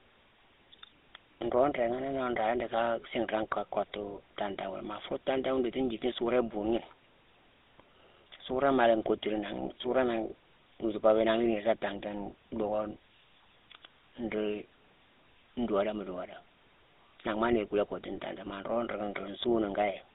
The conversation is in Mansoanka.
Nroog nrééghanowu nraa yindi kaa siinghra ka kottu tan-tama. Maa fo tan-tama ndiji njick ni suurone iboone ghi ni, suurone mala nkotturine nangh suurone nangh ngnoju-pabia nanghna niir sa tantane bhuughune nroog doodéma di wodo. Nanghma niir kula kottu tan-tama. Maa nroog-nruu-nruu nsuunuckaya,